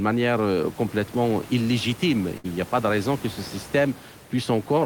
manière complètement illégitime. Il n'y a pas de raison que ce système puisse encore